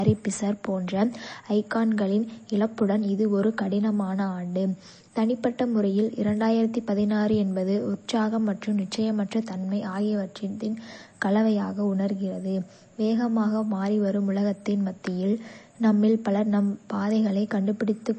ஃபிஷர் போன்ற ஐகான்களின் இழப்புடன் இது ஒரு கடினமான ஆண்டு. தனிப்பட்ட முறையில், என்பது உற்சாகம் மற்றும் நிச்சயமற்ற தன்மை ஆகியவற்றின் கலவையாக உணர்கிறது, வேகமாக மாறிவரும் உலகத்தின் மத்தியில் நம்மில் பலர் நம் பாதைகளைக் கண்டுபிடித்துக்கொண்டிருந்த